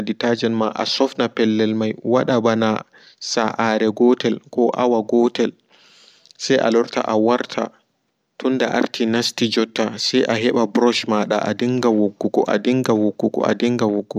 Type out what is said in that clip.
detergent ma asofna pellel mai wada ɓana sa'are gotel ko awa gotel se alorta awarta tunda arti nasti jottakam se aheɓa ɓrush ma adinga woggugo.